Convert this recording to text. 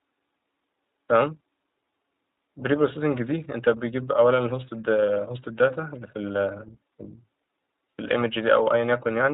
تمام بري بروسيسنج دي انت بتجيب اولا الهوست هوست الداتا اللي في ال في الايمج دي او ايا يكن يعني